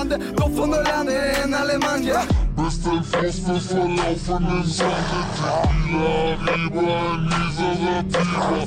Kopf von Hollande in Alemannia. Bist dein Frust im Verlaufen in Sande. Tequila, Arriba, ein Nisa, Sativa.